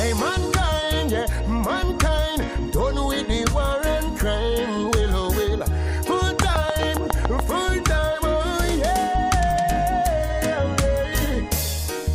Hey mankind, yeah, mankind.